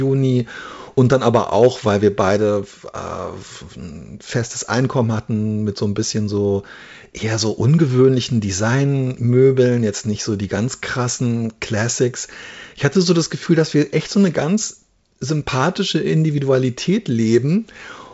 Juni und dann aber auch, weil wir beide äh, ein festes Einkommen hatten mit so ein bisschen so eher so ungewöhnlichen Designmöbeln, jetzt nicht so die ganz krassen Classics. Ich hatte so das Gefühl, dass wir echt so eine ganz sympathische Individualität leben